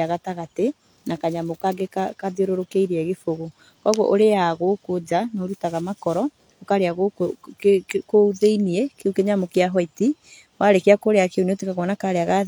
gatagatĩ na kanyamũ kangĩ kathiũrũrũkĩirie gĩbũgũ koguo ũrĩaga gũkũ njaa, nĩũrutaga makoro, ũkarĩa gũkũ kũu thĩinĩ kĩu kĩnyamũ kĩa hwaiti, warĩkia kũrĩa kĩu niũtigagwo na karĩa ga